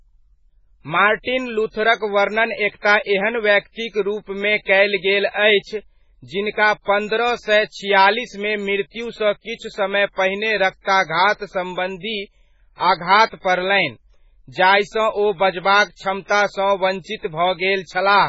Martin लूथरक वर्णन एकटा एहन व्यक्तिक रूपमे कयल गेल अछि, जिनका पन्द्रह सय छियालिसमे मृत्युसँ किछु समय पहिने रक्ताघात सम्बन्धी आघात पड़लनि जाहिसँ ओ बजबाक क्षमतासँ वञ्चित भऽ गेल छलाह।